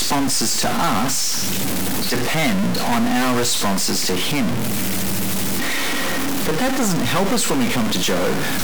responses to us depend on our responses to him. But that doesn't help us when we come to Job,